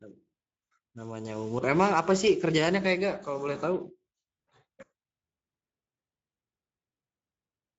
namanya umur emang apa sih kerjaannya kayak gak kalau boleh tahu